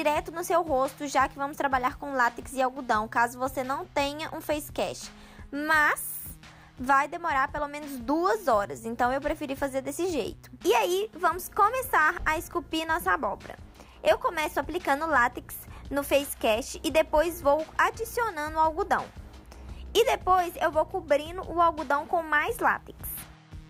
direto no seu rosto, já que vamos trabalhar com látex e algodão, caso você não tenha um face cash. Mas vai demorar pelo menos duas horas, então eu preferi fazer desse jeito. E aí, vamos começar a esculpir nossa abóbora. Eu começo aplicando látex no face cash e depois vou adicionando o algodão. E depois eu vou cobrindo o algodão com mais látex.